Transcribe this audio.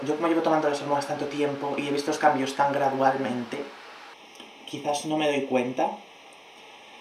yo como llevo tomando las hormonas tanto tiempo y he visto los cambios tan gradualmente, quizás no me doy cuenta.